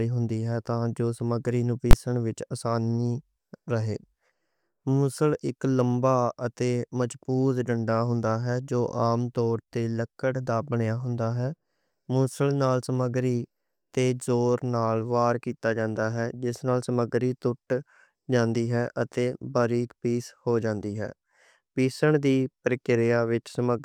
ہوندی ہے تاں جو سامگری نوں پیسڻ وچ آسانی رہے。موسل اک لمبا اتے مضبوط ڈنڈا ہوندا ہے جو عام طور تے لکڑ دا بنیا ہوندا ہے。موسل نال سامگری تے زور نال وار کیتا جاندا ہے جس نال سامگری ٹٹ جاندی ہے اتے باریک پیس ہو جاندی ہے。پیسڻ دی پرکریا وچ سامگری